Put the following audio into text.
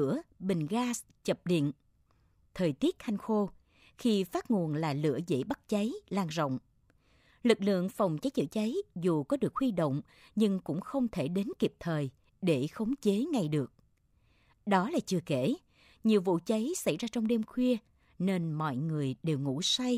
lửa, bình gas, chập điện. Thời tiết hanh khô, khi phát nguồn là lửa dễ bắt cháy, lan rộng. Lực lượng phòng cháy chữa cháy dù có được huy động nhưng cũng không thể đến kịp thời để khống chế ngay được. Đó là chưa kể, nhiều vụ cháy xảy ra trong đêm khuya nên mọi người đều ngủ say,